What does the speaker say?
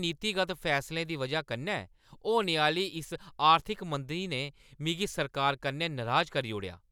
नीतिगत फैसलें दी वजह कन्नै होने आह्‌ली इस आर्थिक मंदी ने मिगी सरकार कन्नै नराज करी ओड़ेआ।